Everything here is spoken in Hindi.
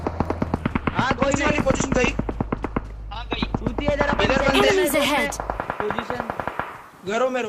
हां कोई वाली पोजीशन गई हां गई जरा इधर बंदे पोजीशन घरों में